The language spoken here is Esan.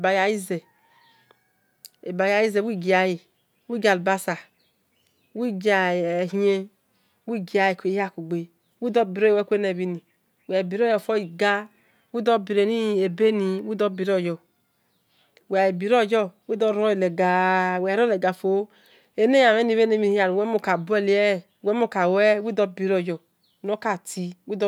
ebeuqaize aboyeize weqae weqalebasi weqaohia weqa-ahikuda wedubirou wekunvin webiroufio oeqa wedubirana ebeni wedubiroya weibiroya weduroaleqae weiroaleqafio ananimini vniher uwemokabule uwemokuevidobiroyo nikakiweduoiroyo